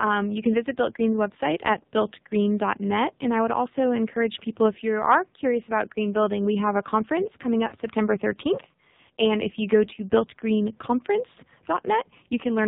um, you can visit Built Green's website at builtgreen.net. And I would also encourage people, if you are curious about green building, we have a conference coming up September 13th. And if you go to builtgreenconference.net, you can learn